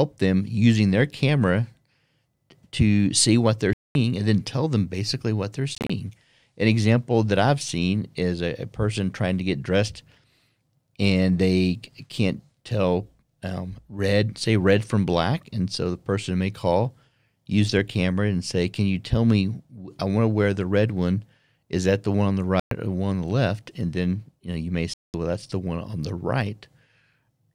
them using their camera to see what they're seeing and then tell them basically what they're seeing. An example that I've seen is a, a person trying to get dressed and they can't tell um, red, say red from black. And so the person may call use their camera and say, "Can you tell me? I want to wear the red one. Is that the one on the right or the one on the left?" And then you know you may say, "Well, that's the one on the right."